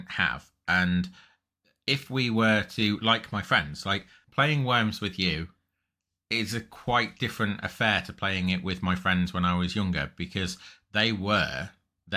have and if we were to like my friends like playing worms with you is a quite different affair to playing it with my friends when i was younger because they were they